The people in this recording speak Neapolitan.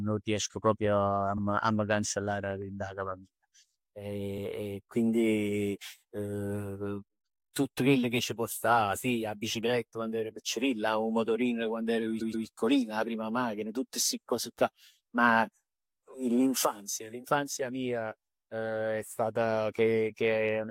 nun riesco proprj 'a m' cancellà dà 'int'a capa meja. E e quindi tutt chell cà c' pò stà, sì, 'a bicicletta quann 'er piccirill, 'o motorino quando ero piccolino, 'a primma machin, tutt sti cos cà, ma l'infanzia, l'infanzia mia è stata che che 'a nu